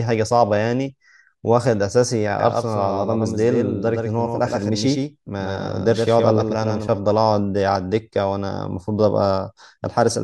حاجه صعبه يعني واخد اساسي ارسنال على رامز ديل لدرجه ان هو في الاخر مشي ما قدرش يقعد قال لك لا انا مش هفضل اقعد على الدكه وانا المفروض ابقى الحارس